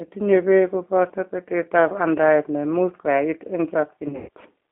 Ne tinye beek ko boto betetab andaet ne much koyait eng' chokchinet.